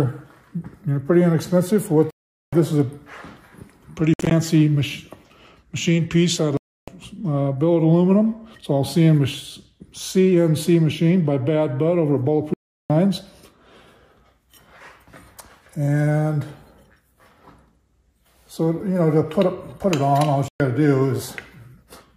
are pretty inexpensive for what This is a pretty fancy mach- machine piece out of uh, billet aluminum. It's all CNC, CNC machine by Bad Bud over Bulletproof Designs. And so, you know, to put it, put it on, all got to do is